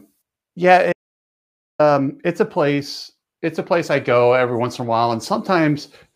yeah, it's um, it's a place it's a place I go every once in a while, and sometimes